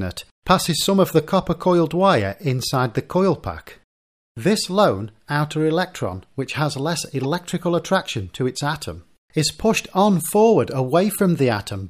passes some of the copper coiled wire inside the coil pack. This lone outer electron, which has less electrical attraction to its atom, is pushed on forward away from the atom